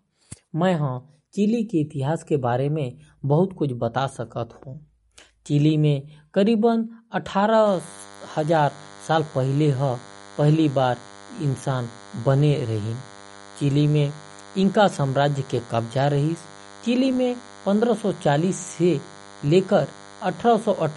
सबले पहिली लोगन करीबन अट्ठारह हजार बछर पहिली चिली म बसे रिहीन। सोलहवां सदी म स्पेन ह चिली म कब्जा करना शुरू कर दीस। चिली पंद्रह सो चालीस ले अठारह सो